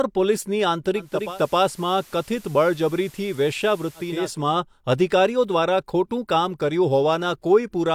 પોલીસની આંતરિક તપાસમાં કથિત બળજબરીથી વેશ્યાવૃત્તિના કેસમાં અધિકારીઓ દ્વારા ખોટું કામ કર્યું હોવાના કોઈ